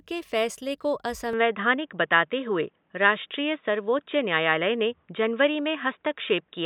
के फैसले को असंवैधानिक बताते हुए राष्ट्रीय सर्वोच्च न्यायालय ने जनवरी में हस्तक्षेप किया।